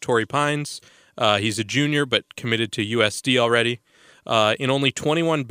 Torrey Pines. Uh, he's a junior, but committed to USD already. Uh, in only 21